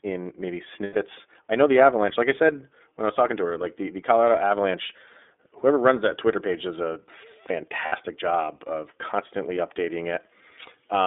in maybe snippets. I know the Avalanche. Like I said when I was talking to her, like the the Colorado Avalanche whoever runs that Twitter page does a fantastic job of constantly updating it.